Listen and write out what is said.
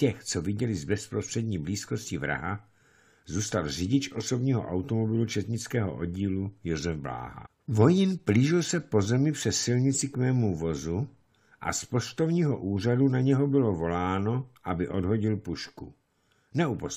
těch, co viděli z bezprostřední blízkosti vraha, zůstal řidič osobního automobilu četnického oddílu Josef Bláha. Vojín plížil se po zemi přes silnici k mému vozu a z poštovního úřadu na něho bylo voláno, aby odhodil pušku. Neuposlechl